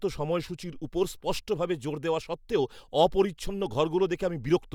সময়সূচীর উপর স্পষ্টভাবে জোর দেওয়া সত্ত্বেও অপরিচ্ছন্ন ঘরগুলো দেখে আমি বিরক্ত